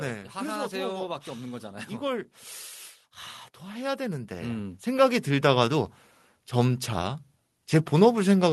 네. 하세요밖에 뭐 없는 거잖아요. 이걸 아, 더 해야 되는데 음. 생각이 들다가도 점차 제 본업을 생각을